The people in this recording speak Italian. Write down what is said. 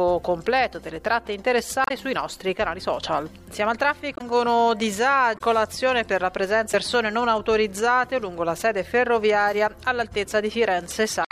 completo completo delle tratte interessate sui nostri canali social. Siamo al traffico permangono disagi circolazione per la presenza persone non autorizzate lungo la sede ferroviaria all'altezza di Firenze Santa